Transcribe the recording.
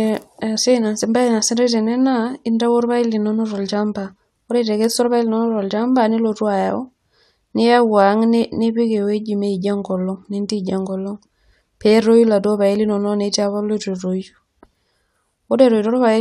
esiai naasitae embae naasitae tene naa intayio irpaek linonok tolchamba ,ore itekesua irpaek linonok tolchamba nilotu ayau , niyau ang nipik ewuei metoijo nintij enkolong pee etoyu iladuoo paek linonok tenetii duo ilitu etoyu. ore etoito irpaek